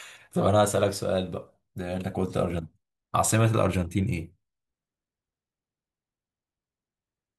طب أنا هسألك سؤال بقى ده أنت قلت الأرجنتين عاصمة الأرجنتين إيه؟